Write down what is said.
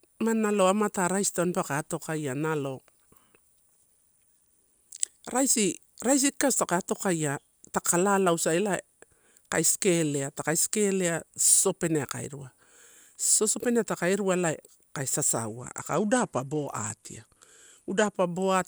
ma nalo amatai raisi tampauwa ka atokaia nalo. Raisi, raisi kasuka taka atokaia takala lausaia. Ela ka sikelea, taka sikelea sosopenea ka irua. Sosopenea taka irua elai ka sasaua aka uda pa bo atia. Uda pa bo o atia,